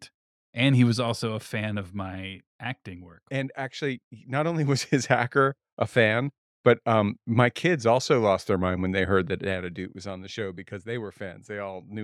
And he was also a fan of my acting work. And actually, not only was his hacker a fan, but um, my kids also lost their mind when they heard that Anna Dute was on the show because they were fans. They all knew